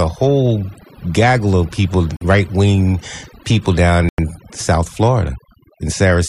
a whole gaggle of people, right wing people down in South Florida, in